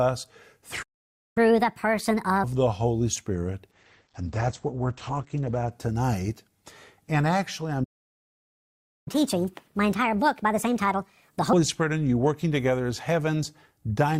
us through the person of the Holy Spirit. And that's what we're talking about tonight. And actually, I'm teaching my entire book by the same title The Holy Spirit and You Working Together as Heaven's